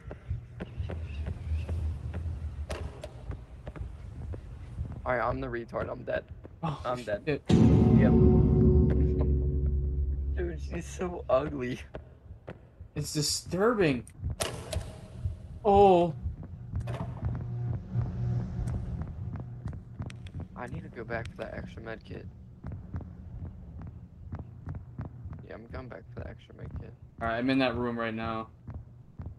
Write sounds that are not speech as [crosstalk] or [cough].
Alright, I'm the retard. I'm dead. Oh, I'm shit. dead. Yep. [laughs] Dude, she's so ugly. It's disturbing. Oh. I need to go back for that extra med kit. Yeah, I'm going back for the extra med kit. Alright, I'm in that room right now.